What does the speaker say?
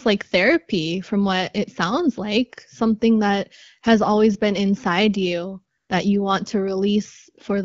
like therapy from what it sounds like, something that has always been inside you that you want to release for